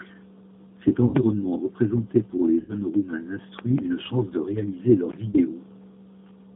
Cet environnement représentait pour les jeunes Roumains instruits une chance de réaliser leurs idéaux.